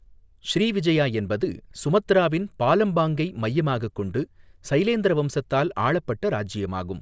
Srivijaya என்பது சுமத்ராவின் பாலெம்பாங்கை மையமாகக் கொண்டு சைலேந்திர வம்சத்தால் ஆளப்பட்ட ராஜ்ஜியமாகும்.